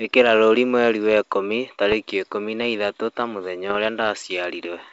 ĩkĩra rũũri mweri wa ikũmi tarĩki ikũmi na ithatu ta mũthenya ũrĩa ndacĩarirwo